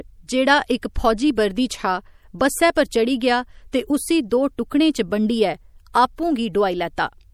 जेह्‌‌ड़ा इक फौजी वर्दी च हा, बस्सै पर चढ़ी गेआ ते उस्सी दो टुकड़ें च बंडियै आपूं गी डुआई लैता।